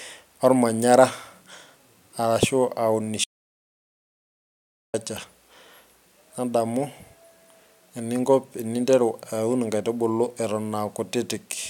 ormanyara orashu aunisho agriculture nadamu eningo teninteru aun inkaitubulu eton aa kutitik.